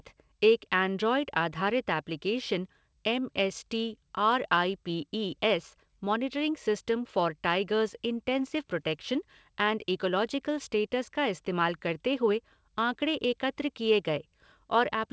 एक एन्ड्रॉयड आधारित application, M S T R I P E S monitoring system for tigers intensive protection and ecological status का इस्तेमाल करते हुए आंकड़े एकत्र किए गए और